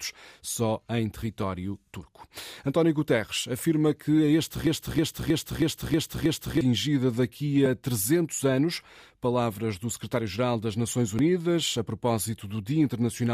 só em território turco. António Guterres afirma que, a este atingida daqui a 300 anos. Palavras do secretário-geral das Nações Unidas a propósito do Dia Internacional